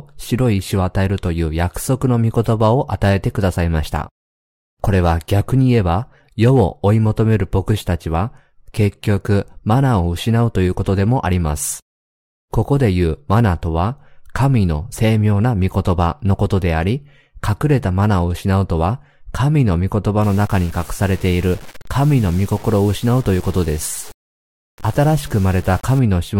白い石を与えるという約束の御言葉を与えてくださいました。これは逆に言えば、世を追い求める牧師たちは結局、マナーを失うということでもあります。ここで言うマナーとは、神の精妙な御言葉のことであり、隠れたマナーを失うとは、神の御言葉の中に隠されている神の御心を失うということです。新しく生まれた神のし